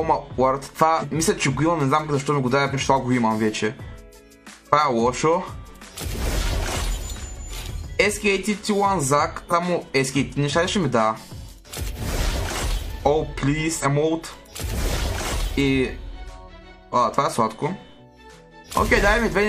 Coma Word, това мисля, че го имам, не знам защо ми го даде, че това го имам вече. Това е лошо. SK81 Zack. само SK неща ще ми да. Oh, please, emote. И... А, това е сладко. Окей, okay, дай ми две